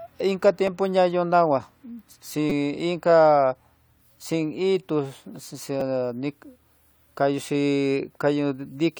inka tiempo ña yo ndangua, xhin inka xhin itú xe- xe kayoxhi kayu diki